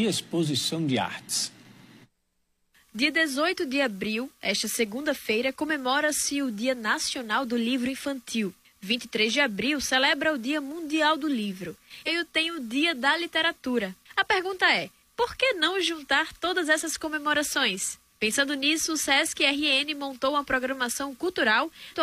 exposição de artes. Dia 18 de abril, esta segunda-feira, comemora-se o Dia Nacional do Livro Infantil. 23 de abril celebra o Dia Mundial do Livro. maio tem o Dia da Literatura. A pergunta é: por que não juntar todas essas comemorações? Pensando nisso, o SESC RN montou uma programação cultural ao